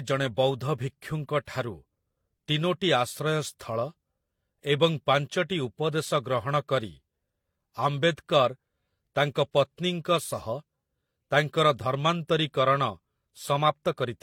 ଜଣେ ବୌଦ୍ଧ ଭିକ୍ଷୁଙ୍କଠାରୁ ତିନୋଟି ଆଶ୍ରୟସ୍ଥଳ ଏବଂ ପାଞ୍ଚଟି ଉପଦେଶ ଗ୍ରହଣ କରି ଆମ୍ବେଦକର ତାଙ୍କ ପତ୍ନୀଙ୍କ ସହ ତାଙ୍କର ଧର୍ମାନ୍ତରୀକରଣ ସମାପ୍ତ କରିଥିଲେ